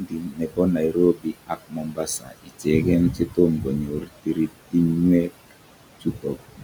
nebo Nairobi ak Mombasa ichengen chetomkoyor tiritinywek chuton.